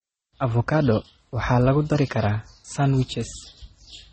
Avocado waxaa lagu dari karaa sandwiches.